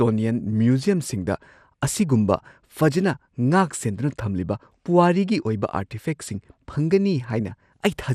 ꯃ꯭ꯌꯨꯖꯤꯌꯝꯁꯤꯡꯗ ꯑꯁꯤꯒꯨꯝꯕ ꯐꯖꯅ ꯉꯥꯛꯁꯦꯟꯗꯨꯅ ꯊꯝꯂꯤꯕ ꯄꯨꯋꯥꯔꯤꯒꯤ ꯑꯣꯏꯕ ꯑꯥꯔꯇꯤꯐꯦꯛꯁꯤꯡ ꯐꯪꯒꯅꯤ ꯍꯥꯏꯅ ꯑꯩ